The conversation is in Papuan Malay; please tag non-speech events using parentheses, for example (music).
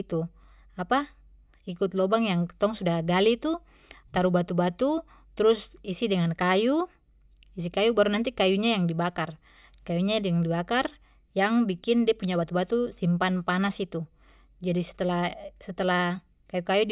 itu (hesitation) ikut lobang yang tong sudah gali tu taruh batu batu trus isi dengan kayu isi kayu baru nanti kayunya yang dibakar kayunya yang dibakar yang bikin de punya batu batu simpan panas itu jadi setelah setelah kayu kayu